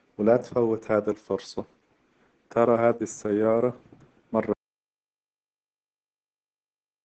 ولا تفوت هذي الفرصة، ترى هذي السيارة مرة